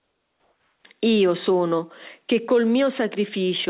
Io sono che col mio sacrificio